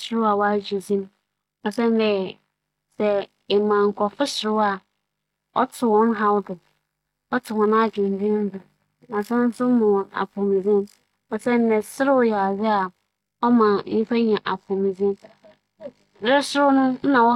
mesaw a m'agye dzin kyɛn dɛ obi a miyi paserew a m'agye dzin. Siantsir nye dɛ, paserew ne nyii no, ͻno ͻfa enyigyesɛm nkotsee naaso asaw dze, sɛ mesaw a ͻma metsentsen m'apͻw mu na ͻsan so dze enyigye berɛ nkorͻfo. Ndɛ abaɛfor ntentɛn kɛse do ihu dɛ nkorͻfo pii na wͻsaw na wͻtsentsen hͻn apͻw